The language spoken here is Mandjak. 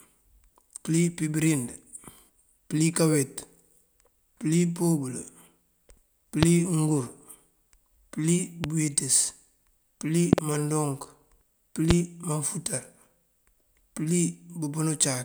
pёlí pibёrind, pёlí kaweet, pёlí pёwёbёl, pёlí mёngur, pёlí bёwiţёs, pёlí mandúunk, pёlí manfuţar, pёlí pёpёn ucáak,